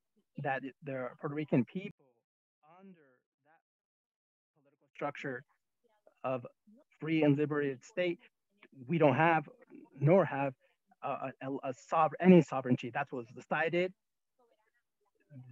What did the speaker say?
that the Puerto Rican people under that political structure of free and liberated state, we don't have nor have a, a, a sovereign, any sovereignty. That's what was decided.